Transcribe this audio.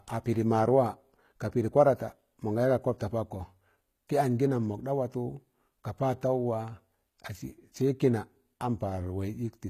a pịrị maad wa, ka pịrị kwarata mọ ya ga kob ta pakkọ. Kị anj kị nam mọk ɗa watụ, ka paad taụ wa a sẹ kịna an paar an paar waịz ịk tị